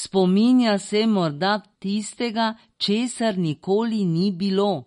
Spominja se morda tistega, česar nikoli ni bilo.